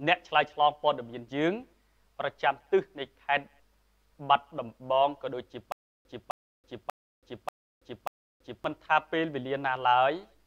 អ្នកឆ្លើយឆ្លងព័ត៌មានយើង ប្រចាំទិសនៃខេត្តបាត់ដំបងក៏ដូចជាបមិនថាពេលវេលាណាឡើយ